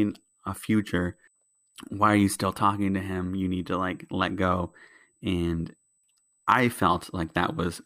a future. Why are you still talking to him? You need to like let go. And I felt like that was